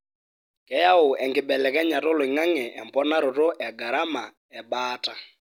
keyau enkibelekenyata oloingange emponaroto egarama ebaata.